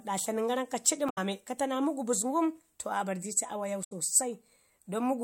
ɗa tlanin gara ka ci ɗəmmaci kata na mugbuz ngum to aa bari di ci amayu sosai, don